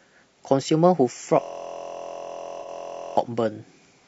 consumer who flocked got burned